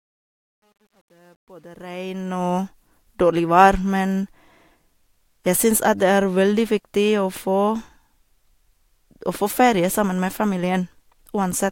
for vi hadde både regn og dårlig vær, men jeg synes at det er veldig viktig å få å få ferie sammen med familien uansett.